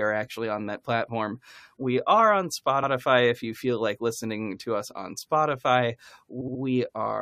are actually on that platform. We are on Spotify if you feel like listening to us on Spotify. We